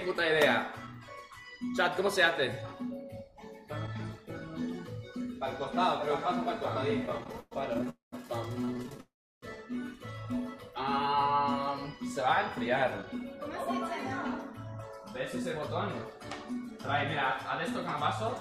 puta idea? Chat, ¿cómo se hace? Para el costado, pero paso para el costadito. Para. Um, se va a enfriar. ¿Cómo se echa? ¿Ves ese botón? Trae, mira, haz esto con el vaso